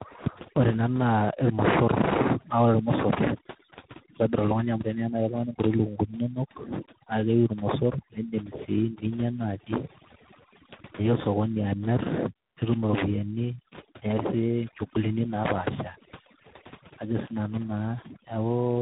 Ore ena naa irmosor naa ore irmosor kitobir oltung'ani amu teniyata nai nkuti lukung'uni naake iyiu irmosor, niindim sii ninya naaji, niya osokoni amir nitum iropiani niasie nchugulini napaasha ajo sinanu naa. Neeku